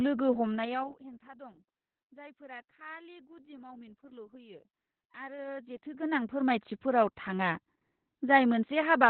लोगो हमनायाव हेंथा दं, जायफोरा खालि गुदि मावमिनफोरल' होयो आरो जेथोगोनां फोरमायथिफोराव थाङा जाय मोनसे